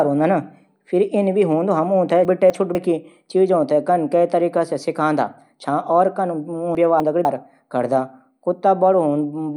हूंदा। फिर इन भी दिखेंदू ज्यादूं कि हम उंथै चीजों थै कन कै तरीकै से सिंखादा छां वा उन दगड व्यवहार करदा